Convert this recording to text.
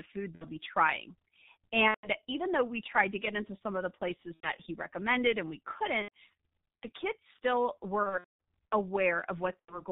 of food be trying and even though we tried to get into some of the places that he recommended and we couldn't the kids still were aware of what